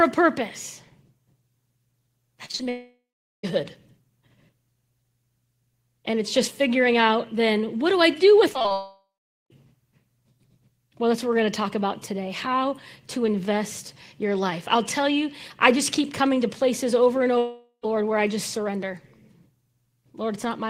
a purpose. That should make good. And it's just figuring out then, what do I do with all Well, that's what we're going to talk about today how to invest your life. I'll tell you, I just keep coming to places over and Lord where I just surrender. Lord, it's not my